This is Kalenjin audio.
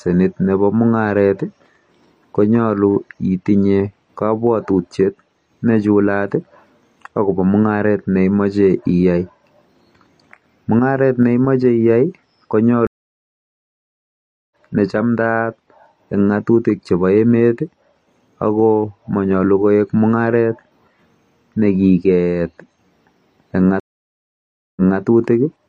lesenit nepo mung'aret i, ko nyalu itinye kapwatutiet ne chulat akopa mung'aret ne imache iyai. Mung'aret na imache iyai ko nyalu ne chamdaat eng' ng'atutil chepo emet ako manyalu ko mung'aret ne kikeet eng' ng'atutik i